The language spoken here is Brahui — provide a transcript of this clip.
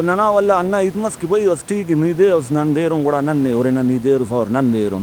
ننا ولا ہنا ہیت مس کہ بھئی بس ٹھیک اے نی دیرُس نن دیرُن گڑا نن نے ہُرنہ نی دیرُس اور نن دیرُن۔